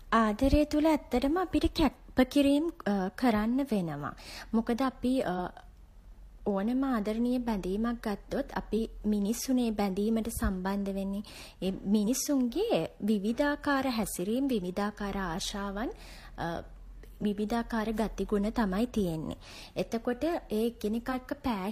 ආදරය තුළ ඇත්තටම අපිට කැප කිරීම් කරන්න වෙනවා. මොකද අපි ඕනම ආදරණීය බැඳීමක් ගත්තොත් අපි මිනිස්සුනේ ඒ බැඳීමට සම්බන්ධ වෙන්නේ. ඒ මිනිස්සුන්ගේ විවිධාකාර හැසිරීම් විවිධාකාර ආශාවන් විවිධාකාර ගතිගුණ තමයි තියෙන්නේ. එතකොට ඒ එකිනෙකා එක්ක